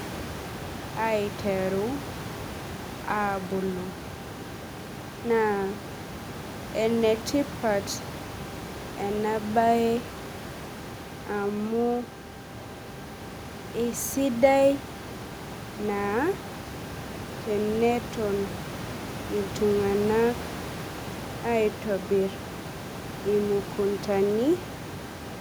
aiteru abulu na enetipat enabae amu eisidai naa teneton ltunganak aitonir imukundani